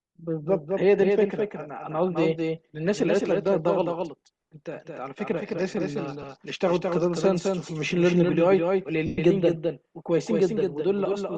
بالظبط هي دي الفكره انا انا قصدي ايه الناس اللي قالت لك ده ده غلط انت انت على فكره الناس اللي اللي اشتغلوا كداتا ساينس وفي المشين ليرنينج والاي اي قليلين جدا وكويسين جدا ودول اللي اصلا